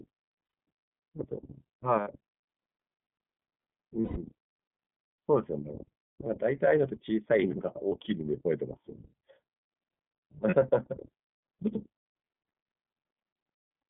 あと、はい。うん。そうですよね。なんか大体のって小さい犬が大きい犬に吠えてますよね。